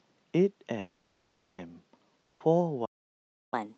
eight M four one N A